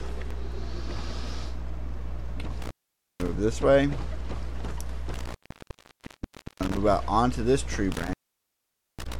move this way. move out onto this tree